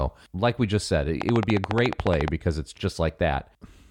like we just said, it, it would be a great play because it's just like that.